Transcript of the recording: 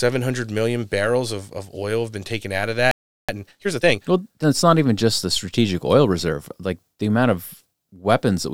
700 million barrels of, of oil have been taken out of that. And here's the thing. Well, it's not even just the strategic oil reserve. Like the amount of weapons that